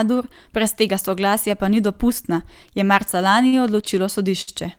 nadur brez tega soglasja pa ni dopustna, je marca lani odločilo sodišče.